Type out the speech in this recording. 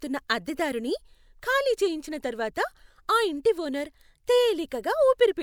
అద్దెదారుని ఖాళీ చేయించిన తర్వాత ఆ ఇంటి ఓనర్ తేలికగా ఊపిరి